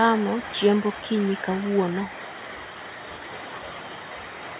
achamo chiemb okinyi kawuono